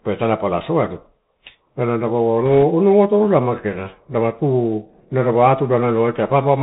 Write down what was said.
pe talapalasa aibu. Ela nalo dapaua onou atorola la mageala dapa tu dapaua atuda aka papamani